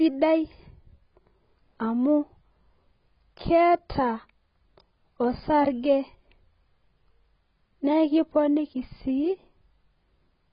kisaidia amu keeta osarge, nekiponiki si,